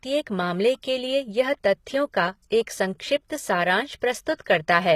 प्रत्येक मामले के लिए यह तथ्यों का एक संक्षिप्त सारांश प्रस्तुत करता